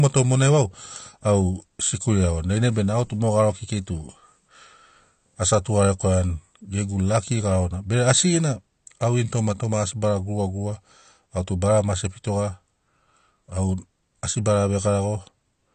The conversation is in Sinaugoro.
namoto monai vau au sikuri a iagoto dainai benamo mo garo kekei tu asi a tugarekwaiani gegu laki garona bere asigina au ini toma toma asi bara guruga guruga au tu bara mase fitoga au asi bara vegarago